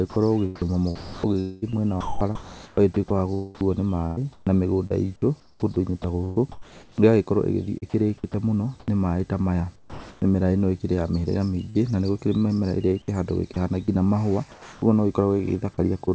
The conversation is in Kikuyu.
ndũgagĩkorwo ũgĩkĩmomoka ũgĩgĩthiĩ mwena wa bara ũgagĩtuĩka wa gũkũo nĩ maĩ na mĩgũnda itũ kũndũ ta gũkũ ĩgagĩkorwo ĩgĩthiĩ ĩkĩrĩkĩte mũno nĩ maĩ ta maya ,mĩmera ĩno ĩkĩrĩ ya mĩhĩrĩga mĩingĩ na nĩ gũkĩrĩ mĩmera ĩrĩa ĩkĩhandagwa ĩkĩhana nginya mahũa kogũo no ĩkorwo ĩgĩthakaria kũndũ